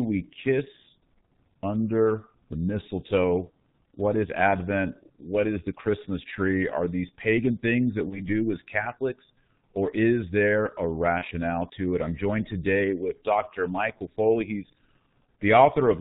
we kiss under the mistletoe? What is Advent? What is the Christmas tree? Are these pagan things that we do as Catholics? Or is there a rationale to it? I'm joined today with Dr. Michael Foley. He's the author of